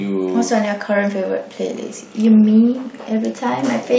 what's on your current favourite playlist you mean every time my